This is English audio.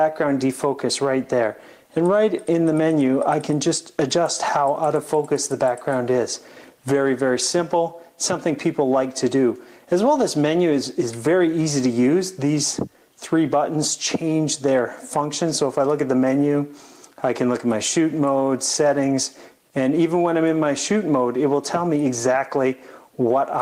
background defocus right there. And right in the menu, I can just adjust how out of focus the background is. Very, very simple, something people like to do. As well, this menu is, is very easy to use. These three buttons change their function. So if I look at the menu, I can look at my shoot mode, settings, and even when I'm in my shoot mode, it will tell me exactly what